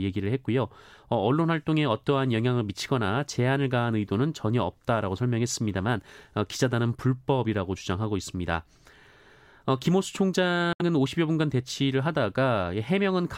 얘기를 했고요. 어, 언론 활동에 어떠한 영향을 미치거나 제한을 가한 의도는 전혀 없다라고 설명했습니다만 어, 기자단은 불법이라고 주장하고 있습니다. 어, 김호수 총장은 50여 분간 대치를 하다가 예, 해명은